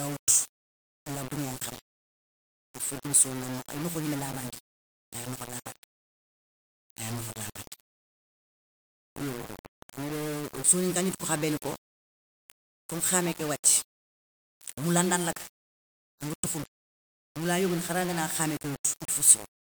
woutou, ala dounŋéyé nkama ay fo guébé sirona nokho, ay nokho gnimé laba ndini ay nokho labandini, ay nokho labandini. Yo angari soninka gnitou kou kha béni ko, kom khamé ké wathie, moula nda laga, an tokhounou, moula yogoni khara ngana khamé ké woutou anti fo sirono,